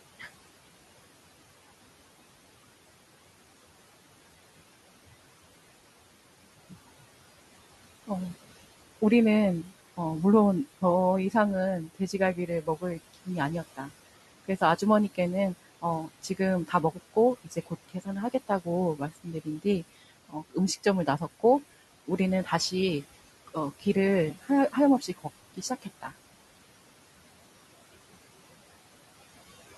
어, 우리는 어, 물론 더 이상은 돼지갈비를 먹을 기분이 아니었다. 그래서 아주머니께는 어, 지금 다 먹었고 이제 곧 계산을 하겠다고 말씀드린 뒤 어, 음식점을 나섰고 우리는 다시 어, 길을 하여, 하염없이 걷기 시작했다.